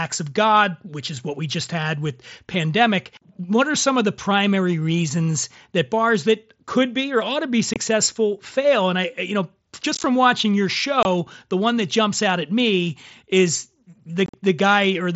acts of God, which is what we just had with pandemic, what are some of the primary reasons that bars that could be or ought to be successful fail? And I, you know, just from watching your show, the one that jumps out at me is the the guy or